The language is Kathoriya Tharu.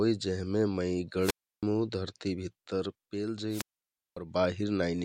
होइ । जेहमे मैं गडजिमु, धर्ती भित्तर पेल आउर बाहिर नाइ